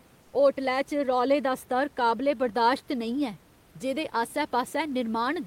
होटलै च रौले दा स्तर काबले बर्दाश्त नेईं ऐ, जेह्‌दे आस्सै पास्सै निर्माण